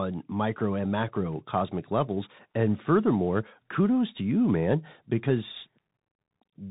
on micro and macro cosmic levels. And furthermore, kudos to you, man, because